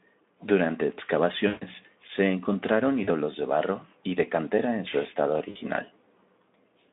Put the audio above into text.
Durante excavaciones, se encontraron ídolos de barro y de cantera en su estado original.